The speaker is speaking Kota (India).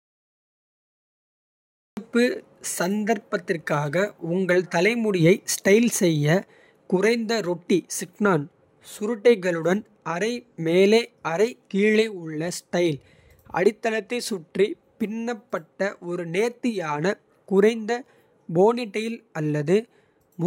சிறப்பு சந்தர்ப்பத்திற்காக உங்கள் தலைமுடியை. ஸ்டைல் ​​செய்ய குறைந்த ரொட்டி சிக்னான். சுருட்டைகளுடன் அரை-மேலே அரை கீழே உள்ள ஸ்டைல். அடித்தளத்தைச் சுற்றி பின்னப்பட்ட ஒரு நேர்த்தியான. குறைந்த போனிடெயில் அல்லது